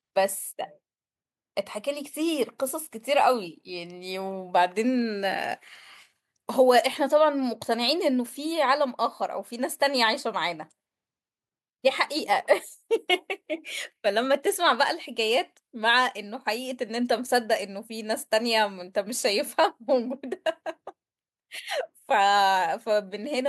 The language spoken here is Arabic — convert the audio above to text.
بس اتحكى لي كتير قصص كتير قوي يعني وبعدين هو احنا طبعا مقتنعين انه في عالم اخر او في ناس تانية عايشة معانا دي حقيقة فلما تسمع بقى الحكايات مع انه حقيقة ان انت مصدق انه في ناس تانية م- انت مش شايفها موجودة ف... فمن هنا